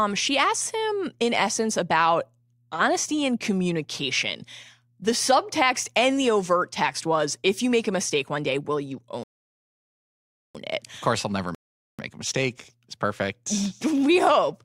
She asks him in essence about honesty and communication. The subtext and the overt text was if you make a mistake one day, will you own it? Of course, I'll never make a mistake. It's perfect. We hope.